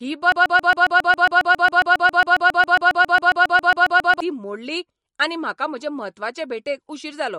ही बस ती मोडली आनी म्हाका म्हजे म्हत्वाचे भेटेक उशीर जालो.